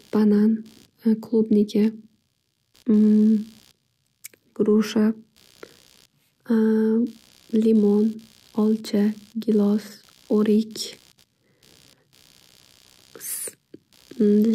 banan, klubnika, grusha, limon, olcha, gilos, o'rik,